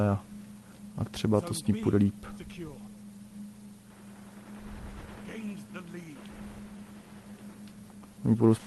a, a třeba to s ním půjde líp. Oni půjdu